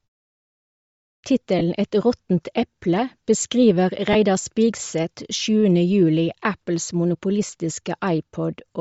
tittelen "Et råttent eple" beskriver Reidar Spigseth 7. juli Apples monopolistiske iPod- og